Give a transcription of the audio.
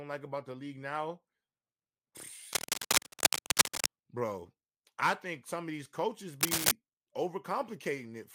like about the league now bro, I think some of these coaches be overcomplicating it